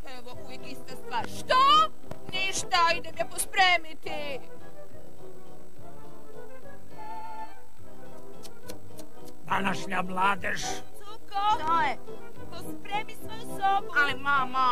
Evo uvijek ista stvar, što? Ništa, idem je pospremiti. današnja mladež. Cuko! Što je? Pospremi svoju sobu. Ali mama...